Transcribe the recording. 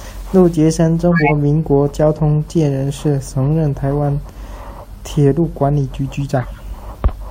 鹿洁身，中华民国交通界人士，曾任台湾铁路管理局局长。